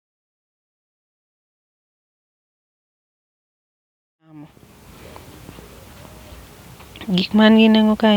Kendo ka be wan gi chiemb gweno michamo. Gik man gi nengo ka